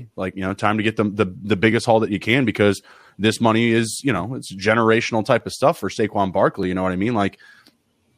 Like you know, time to get the the, the biggest haul that you can because this money is you know it's generational type of stuff for Saquon Barkley. You know what I mean? Like